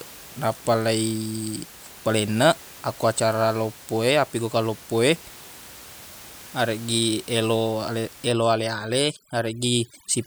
nappa leipalenneq akko acara loppo e appigaukeng loppo e areggi elo ale- elo ale-ale areggi